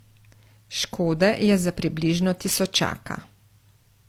Škode je za približno tisočaka.